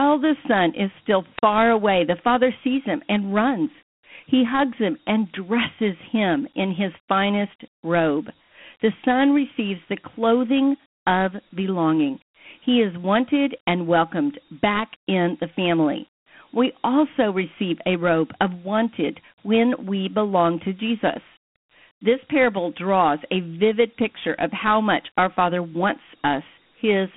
the son is still far away, the father sees him and runs. He hugs him and dresses him in his finest robe. The son receives the clothing of belonging. He is wanted and welcomed back in the family we also receive a robe of wanted when we belong to Jesus. This parable draws a vivid picture of how much our Father wants us, His